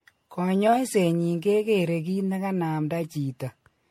Konyoisenyin kegere kit ne kanamda chito.